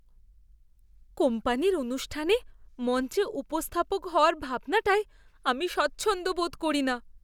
কোম্পানির অনুষ্ঠানে মঞ্চে উপস্থাপক হওয়ার ভাবনাটায় আমি স্বচ্ছন্দ বোধ করি না।